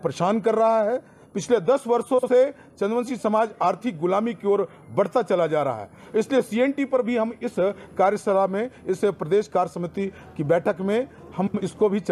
परेशान कर रहा है पिछले दस वर्षों से चंद्रवंशी समाज आर्थिक गुलामी की ओर बढ़ता चला जा रहा है इसलिए सीएनटी पर भी हम इस कार्यशाला में इस प्रदेश कार्य समिति की बैठक में हम इसको भी